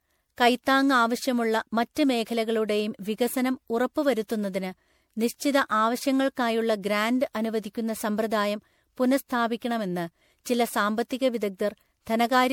കൈത്താങ്ങ് ആവശ്യമുള്ള മറ്റ് മേഖലകളുടെയും വികസനം ഉറപ്പ് വരുത്തുന്നതിന് നിശ്ചിത ആവശ്യങ്ങൾക്കായുള്ള ഗ്രാന്റ് അനുവദിക്കുന്ന സമ്പ്രദായം പുനഃസ്ഥാപിക്കണമെന്ന് ചില സാമ്പത്തിക വിദഗ്ധര്‍ ധനകാര്യ